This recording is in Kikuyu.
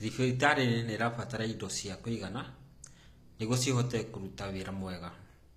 Thibitari nĩ irabatara indo cia kũigana nĩguo cihote kũruta wĩra wega.